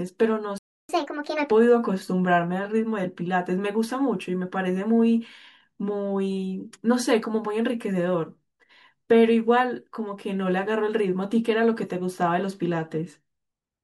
pero no sé, como que no he podido acostumbrarme al ritmo del pilates. Me gusta mucho y me parece muy, muy, no sé, como muy enriquecedor. Pero igual, como que no le agarro el ritmo. ¿A ti qué era lo que te gustaba de los pilates?